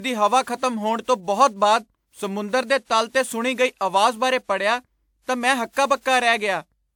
ਦੀ ਹਵਾ ਖ਼ਤਮ ਹੋਣ ਤੋਂ ਬਹੁਤ ਬਾਅਦ ਸਮੁੰਦਰ ਦੇ ਤਲ 'ਤੇ ਸੁਣੀ ਗਈ ਆਵਾਜ਼ ਬਾਰੇ ਪੜ੍ਹਿਆ ਤਾਂ ਮੈਂ ਹੱਕਾ ਬੱਕਾ ਰਹਿ ਗਿਆ